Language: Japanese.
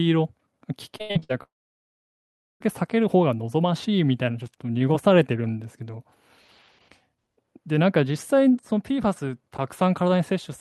色、危険域だかけ避ける方が望ましいみたいな、ちょっと濁されてるんですけど、で、なんか実際、その PFAS たくさん体に摂取